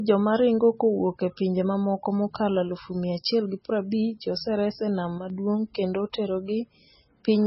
Jomoringo kowuok e pinje mamoko mokalo 150,000 oseres e nam maduong’ kendo oterogi piny